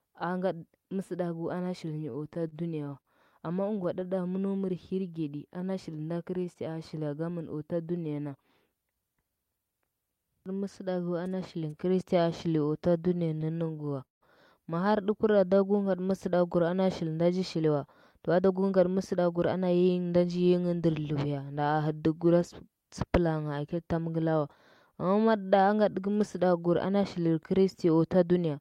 a ngaɗɚ mɚsɚɗagɚ, ana shilnyi o ta duniya wa amma ɚngwa ɗɚɗa mɚno mɚr hirgedi ana shili nda kristi a shila gamɚn o ta duniya na ana shilngɚ kristi a shili ku duniya nɚnmɚ ngɚ wa ma har ɗɚ tra da gɚ ngaɗɚ mɚsɚdagkur ana shili nda ji shili wa, ya aɗa go ngaɗi mɚsɚɗagkur yiganyi nda nja yiya nghɚ ndɚr dlaya na hɚɗɚ dɚhɚgura sɚplaangha ketɚ tamngla wa. O mbarɗa a ngaɗɚtɚkɚ mɚsɚdagkur ana shilɚr kristi o ta duniya,